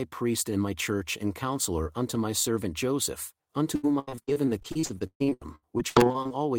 priest in my church and counselor unto my servant Joseph, unto whom I have given the keys of the kingdom, which belong always